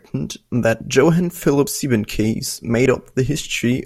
that Johann Philipp Siebenkees made up the history